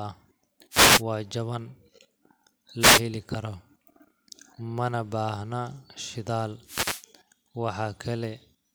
ah waa jaban, la heli karo, mana baahna shidaal. Waxa kale